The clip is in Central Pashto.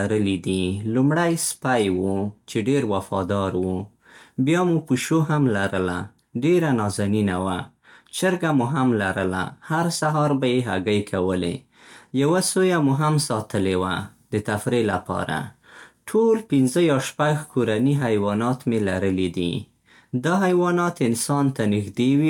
لرلي دي. لومړی سپی و، چې ډېر وفادار و. بیا مو پیشو هم لرله، ډېره نازنينه وه. چرګه مو هم لرله، هر سهار به یې هګۍ کولې. یوه سويه مو هم ساتلې وه، د تفریح لپاره. ټول پنځه یا شپږ کورني حیوانات مې لرلي دي. دا حیوانات انسان ته نږدې وي